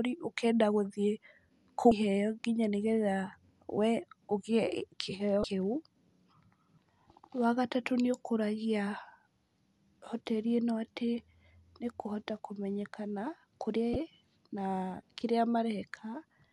ũkenda gũthiĩ kũu iheo, nginya nĩgetha we ũgĩe kĩheo kĩu, wa gatatũ, nĩ ũkũragia hoteri ĩno atĩ , nĩkũhota kũmenyakana kũrĩa na kĩrĩa mareka